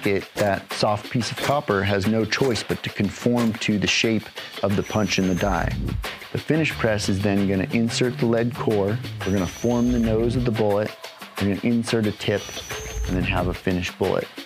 that soft piece of copper, has no choice but to conform to the shape of the punch in the die. The finish press is then going to insert the lead core, we're going to form the nose of the bullet, we're going to insert a tip, and then have a finished bullet.